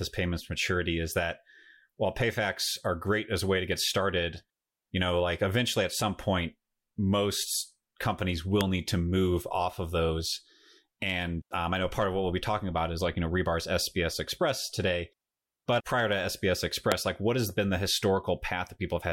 this payments maturity is that while PayFacs are great as a way to get started, you know, like eventually at some point, most companies will need to move off of those. And um, I know part of what we'll be talking about is like, you know, Rebar's SBS Express today. But prior to SBS Express, like what has been the historical path that people have had